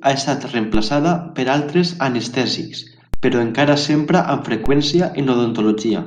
ha estat reemplaçada per altres anestèsics però encara s’empra amb freqüència en odontologia.